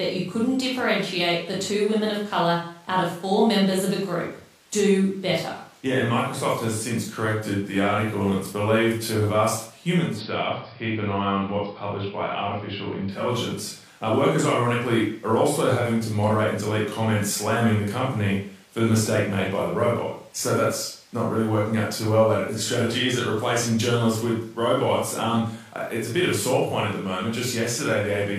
that you couldn't differentiate the two women of colour out of four members of a group. Do better. Yeah, and Microsoft has since corrected the article, and it's believed to have asked human staff to keep an eye on what's published by artificial intelligence. Uh, workers, ironically, are also having to moderate and delete comments slamming the company for the mistake made by the robot. So that's not really working out too well that strategy is it replacing journalists with robots um, uh, it's a bit of a sore point at the moment just yesterday the abc